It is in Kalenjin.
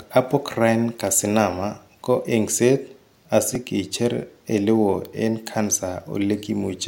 apocrine carcinama ko engset asi kicher ele woo en cancer olegimuche